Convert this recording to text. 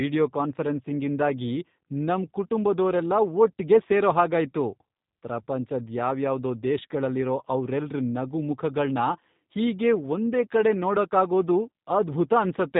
Video ಕಾನ್ಫರೆನ್ಸಿಂಗ್ಇಂದಾಗಿ ನಮ್ ಕುಟುಂಬದೋರೆಲ್ಲ ಒಟ್ಗೆ ಸೇರೋ ಹಾಗಾಯ್ತು. ಪ್ರಪಂಚದ್ ಯಾವ್ಯಾವ್ದೋ ದೇಶ್ಗಳಲ್ಲಿರೋ ಅವ್ರೆಲ್ರ್ ನಗು ಮುಖಗಳ್ನ ಹೀಗೆ ಒಂದೇ ಕಡೆ ನೋಡೋಕಾಗೋದು ಅದ್ಭುತ ಅನ್ಸತ್ತೆ!